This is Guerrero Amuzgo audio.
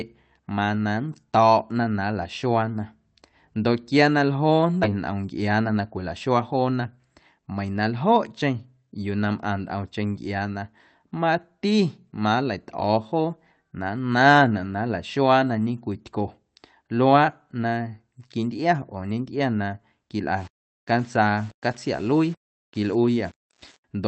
mana nnto̱ꞌna na nlaxuaana ndoꞌ quia na ljoo jnda̱ ntꞌom ncꞌiaana na cwilaxuaa joona meiiⁿ na ljoꞌcheⁿ yuu na mꞌaⁿ ntꞌomcheⁿ ncꞌiaana mati manleitꞌo̱o̱ joo na nnaⁿnaꞌ na nlaxuaana ñecwiitco luaaꞌ na quintꞌia oo na ñentꞌia na quilꞌa cantsaa catsiaꞌluii quilꞌuuyâ ndoꞌ